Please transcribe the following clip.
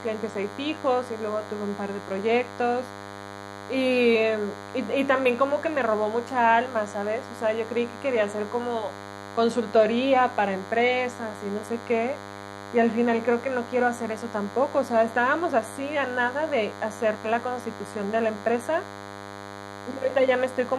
clientes ahí fijos y luego tuve un par de proyectos. Y, y- y también como que me robó mucha alma, ¿sabes? O sea, yo creí que quería hacer como consultoría para empresas y no sé qué. Y al final creo que no quiero hacer eso tampoco. O sea, estábamos así a nada de hacer la constitución de la empresa. Y ahorita ya me estoy como